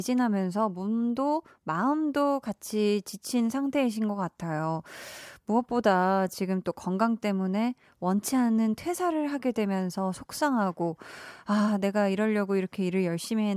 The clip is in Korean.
매진하면서 몸도 마음도 같이 지친 상태이신 것 같아요. 무엇보다 지금 또 건강 때문에 원치 않는 퇴사를 하게 되면서 속상하고, 아, 내가 이러려고 이렇게 일을 열심히